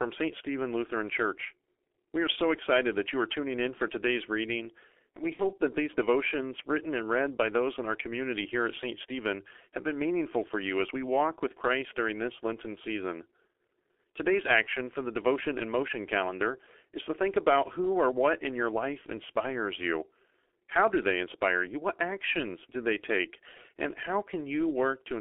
from St. Stephen Lutheran Church. We are so excited that you are tuning in for today's reading, and we hope that these devotions, written and read by those in our community here at St. Stephen, have been meaningful for you as we walk with Christ during this Lenten season. Today's action for the Devotion in Motion calendar is to think about who or what in your life inspires you. How do they inspire you? What actions do they take? And how can you work to